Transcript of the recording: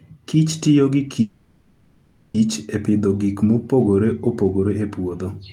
kich tiyo gi kich e pidho gik mopogore opogore e puodho.